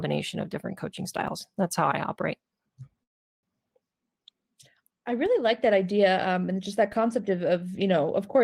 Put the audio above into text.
combination of different coaching styles. That's how I operate. I really like that idea um, and just that concept of, of, you know, of course you're focusing on